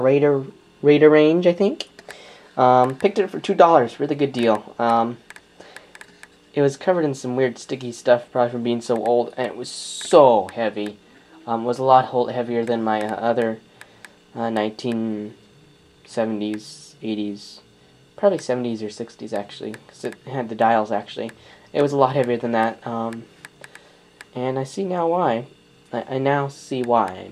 Raider, Radarange, I think. Um, picked it for $2, really good deal. Um, it was covered in some weird sticky stuff, probably from being so old, and it was so heavy. Um, was a lot heavier than my other uh, 1970s, 80s probably 70s or 60s actually, because it had the dials actually. It was a lot heavier than that, um, and I see now why. I, I now see why, I